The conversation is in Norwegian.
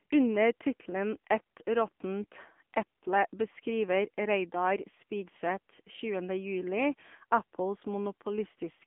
Under tittelen «Et råttent eple» beskriver Reidar Spigseth 7. juli Apples monopolistiske